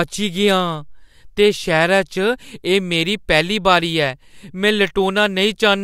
गोआची गेआ आं ते शैह्‌रै च एह् मेरी पैह्‌ली बारी ऐ। में लटोना नेईं